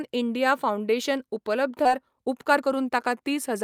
India Foundation उपलब्ध जाल्यार उपकार करून ताका तीस हजार